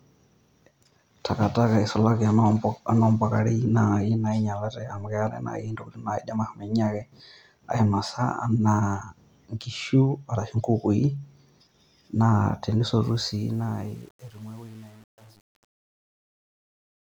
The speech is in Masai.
takataka isulaki enoompukarei naai ... amu keetai naai intokitin naaidim .... aainosa enaa inkishu arashu inkukui, naa tenisotu sii nai aitung'ua ewuoi naai ningira aasishore, naa